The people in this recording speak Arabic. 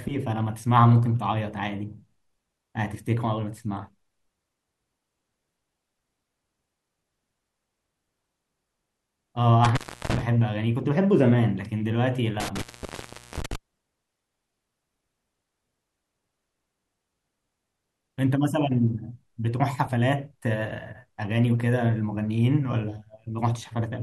فلما تسمعها ممكن تعيط عادي هتفتكره اول ما تسمعها اه بحب اغانيه كنت بحبه زمان لكن دلوقتي لا انت مثلا بتروح حفلات آه، اغاني وكده للمغنيين ولا ما رحتش حفلات قبل